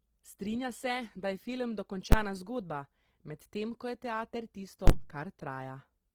Strinja se, da je film dokončana zgodba, medtem ko je teater tisto, kar traja ...